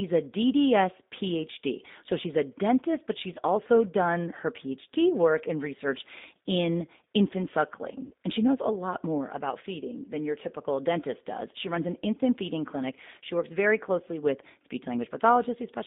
a DDS PhD. So, she's a dentist, but she's also done her PhD work and research in infant suckling, and she knows a lot more about feeding than your typical dentist does. She runs an infant feeding clinic. She works very closely with speech language pathologists who